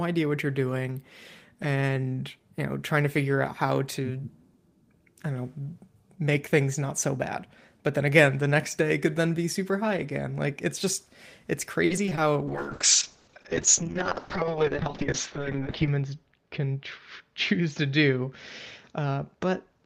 idea what you're doing and, you know, trying to figure out how to, I don't know, make things not so bad. But then again, the next day could then be super high again. Like, it's just, it's crazy how it works. It's not probably the healthiest thing that humans can tr- choose to do, uh, but